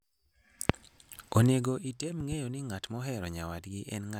Onego item ng'eyo ni ng'at mohero nyawadgi en ng'at